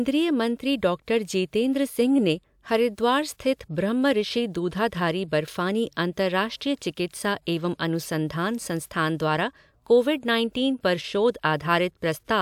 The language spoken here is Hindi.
केंद्रीय मंत्री डॉक्टर जितेंद्र सिंह ने हरिद्वार स्थित ब्रह्मऋषि दूधाधारी बर्फानी अंतरराष्ट्रीय चिकित्सा एवं अनुसंधान संस्थान द्वारा कोविड नाइनटीन पर शोध आधारित प्रस्ताव